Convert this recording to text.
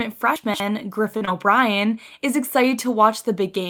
freshman Griffin O'Brien is excited to watch the big